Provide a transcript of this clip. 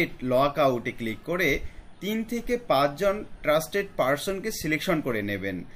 lock আউটে click করে তিন থেকে পাঁচজন ট্রাস্টেড পার্সনকে সিলেকশন করে নেবেন